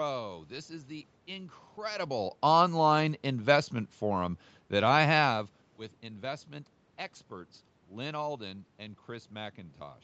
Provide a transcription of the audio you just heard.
Pro. This is the incredible online investment forum that I have with investment experts Lyn Alden and Chris MacIntosh.